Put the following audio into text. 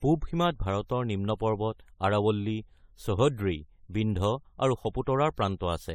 পূব সীমাত ভাৰতৰ নিম্ন পৰ্বত, আৰাৱল্লী, সহ্যদ্ৰী, বিন্ধ্য আৰু সপুতৰাৰ প্ৰান্ত আছে।